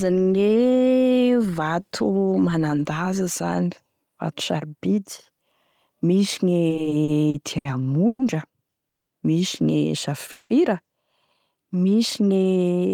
gne vato manan-danza zany, vato sarobidy, misy gne diamondra, misy gne safira, misy gne